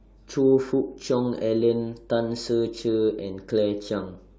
Choe Fook Cheong Alan Tan Ser Cher and Claire Chiang